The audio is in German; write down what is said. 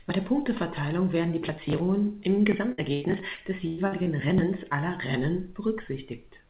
Bei der Punkteverteilung werden die Platzierungen im Gesamtergebnis des jeweiligen Rennens aller Rennen berücksichtigt.